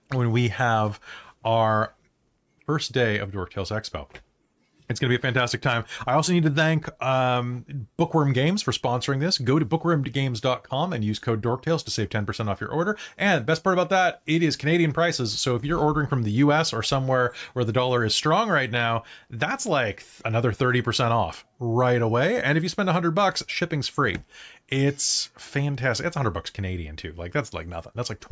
when we have our first day of Dork Tales Expo. It's going to be a fantastic time. I also need to thank um, Bookwyrm Games for sponsoring this. Go to bookwyrmgames.com and use code DorkTales to save 10% off your order. And best part about that, it is Canadian prices. So if you're ordering from the US or somewhere where the dollar is strong right now, that's like another 30% off right away. And if you spend 100 bucks, shipping's free. It's fantastic. It's 100 bucks Canadian too. Like that's like nothing. That's like 20